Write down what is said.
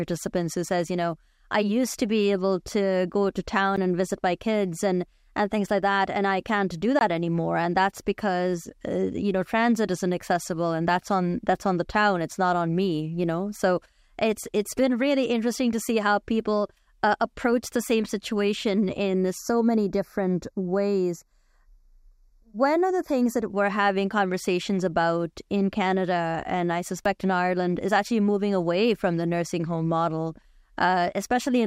participants who says you know i used to be able to go to town and visit my kids and and things like that and i can't do that anymore and that's because uh, you know transit isn't accessible and that's on that's on the town it's not on me you know so it's it's been really interesting to see how people uh, approach the same situation in so many different ways. One of the things that we're having conversations about in Canada, and I suspect in Ireland, is actually moving away from the nursing home model, uh, especially in